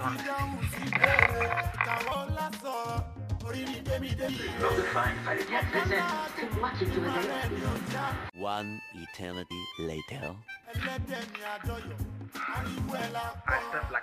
down with it. Kawola so, oriri demi demi. Not to what One eternity later. I slept like